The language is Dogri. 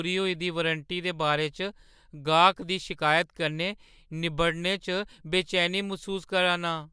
होई दी वारंटी दे बारे च गाह्‌कै दी शिकायता कन्नै निब्बड़ने च बेचैनी मसूस करा ना आं।